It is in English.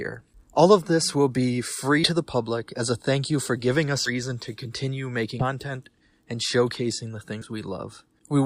All of this will be free to the public as a thank you for giving us reason to continue making content and showcasing the things we love. We